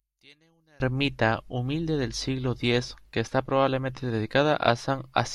Tiene una ermita humilde del siglo X que está probablemente dedicada a San